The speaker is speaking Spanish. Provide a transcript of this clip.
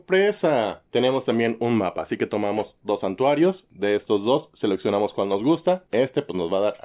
sorpresa, tenemos también un mapa, así que tomamos dos santuarios, de estos dos seleccionamos cuál nos gusta, este pues nos va a dar,